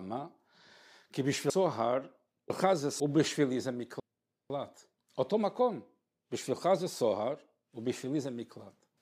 למה? כי בשבילך זה סוהר ובשבילי זה מקלט. אותו מקום, בשבילך זה סוהר ובשבילי זה מקלט.